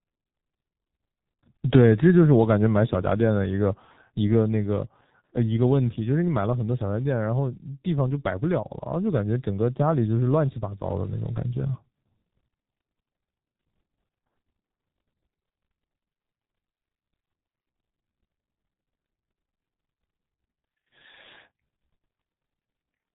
对，这就是我感觉买小家电的一个一个那个呃一个问题，就是你买了很多小家电，然后地方就摆不了了，就感觉整个家里就是乱七八糟的那种感觉啊。